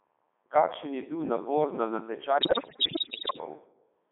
Kakšen je bil nabor na natečaj prispelih videov?